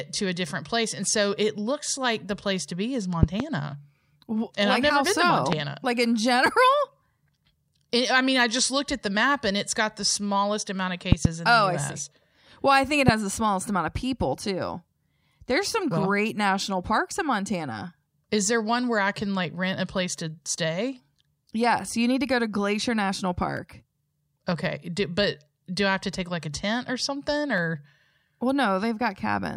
to a different place and so it looks like the place to be is montana and like i've never been so? to montana like in general it, I mean, I just looked at the map and it's got the smallest amount of cases in oh, the US. I see. Well, I think it has the smallest amount of people too. There's some well, great national parks in Montana. Is there one where I can like rent a place to stay? Yes, you need to go to Glacier National Park. Okay, do, but do I have to take like a tent or something or? Well, no, they've got cabins.